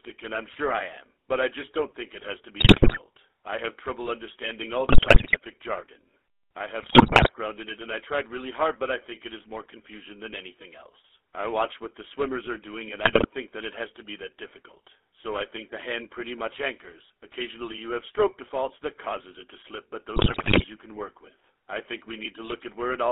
and I'm sure I am, but I just don't think it has to be difficult. I have trouble understanding all the scientific jargon. I have some background in it and I tried really hard, but I think it is more confusion than anything else. I watch what the swimmers are doing and I don't think that it has to be that difficult. So I think the hand pretty much anchors. Occasionally you have stroke defaults that causes it to slip, but those are things you can work with. I think we need to look at where it all